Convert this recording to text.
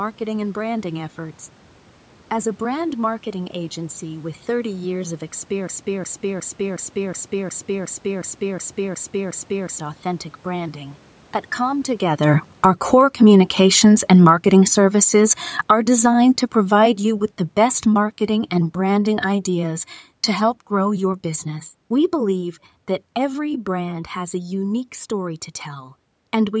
marketing and branding efforts. As a brand marketing agency with 30 years of experience, authentic branding. At CommTogether, our core communications and marketing services are designed to provide you with the best marketing and branding ideas to help grow your business. We believe that every brand has a unique story to tell, and we